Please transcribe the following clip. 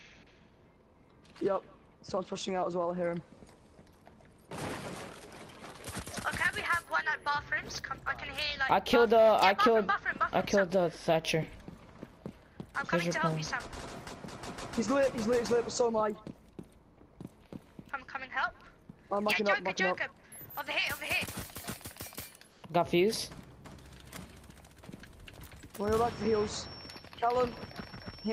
Yep. Someone's pushing out as well. I hear him. Okay, we have one at bathrooms. Come, I can hear like. I killed the. Uh, yeah, I bathroom, killed. Bathroom, bathroom, I killed the uh, Thatcher. I'm coming to help you, Sam. He's lit. He's lit. He's lit. But so am I. Come, come and help. I'm yeah, Joker, up, Joker. Up. Over here. Over here. Got fuse. We're back to heels. Callum, hit